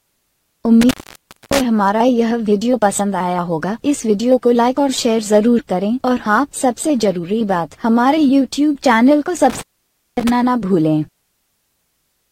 उम्मीद हमारा यह वीडियो पसंद आया होगा इस वीडियो को लाइक और शेयर जरूर करें और हाँ सबसे जरूरी बात हमारे यूट्यूब चैनल को करना ना भूलें